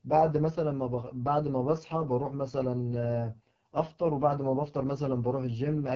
بعد مثلا ما بغ... بعد ما بصحى بروح مثلا آه، أفطر وبعد ما بفطر مثلا بروح الجيم